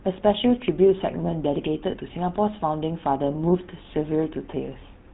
A special tribute segment dedicated to Singapore's founding father moved several to tears